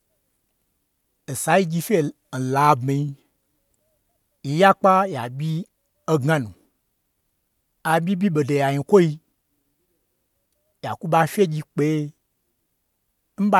osa nyi gyifye n labmii yii ya kpa ya ɓyi ogna nu aɓyi ɓyi ɓodo n ya nyikwoi, ya kwu ɓa fyegyi kpeye, n ɓa